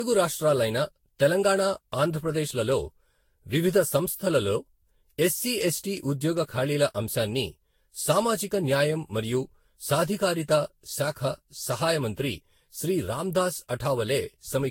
తెలుగు రాష్ట్రాలైన తెలంగాణ, ఆంధ్ర ప్రదేశ్ లలో వివిధ సంస్థలలో ఎస్సి, ఎస్టి ఉద్యోగ ఖాళీల అంశాన్ని సామాజిక న్యాయం మరియు సాధికారిత శాఖ సహాయ మంత్రి శ్రీ రామ్దాస్ అఠావలే